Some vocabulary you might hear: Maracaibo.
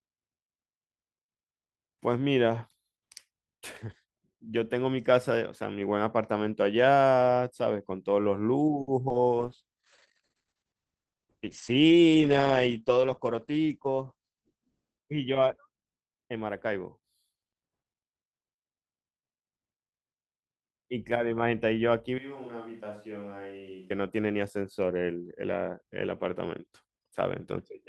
Pues mira, yo tengo mi casa, o sea, mi buen apartamento allá, ¿sabes? Con todos los lujos, piscina y todos los coroticos. Y yo, en Maracaibo. Y claro, imagínate, yo aquí vivo en una habitación ahí que no tiene ni ascensor el, el, a- el apartamento, ¿sabes? Entonces